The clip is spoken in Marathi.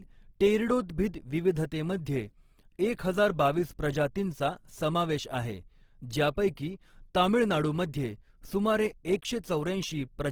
टेरिडोद्भिद विविधतेमध्ये एक हजार बावीस प्रजातींचा समावेश आहे, ज्यापैकी तामीळनाडूमध्ये सुमारे एकशे चौऱ्याऐंशी